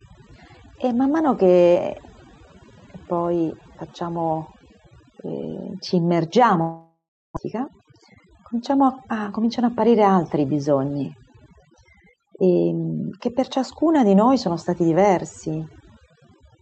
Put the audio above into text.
E man mano che poi facciamo, eh, ci immergiamo pratica, a, a, cominciano a apparire altri bisogni, e, ehm, che per ciascuna di noi sono stati diversi.